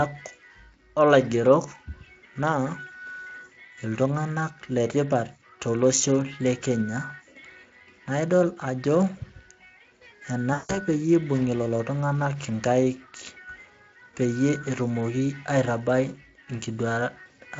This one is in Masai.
olaigerok naa iltunganak letipat tolosho le Kenya. naa idol ajo enare peyie I bungi Lelo tunganak inkaik, peyie etumoki aitabai,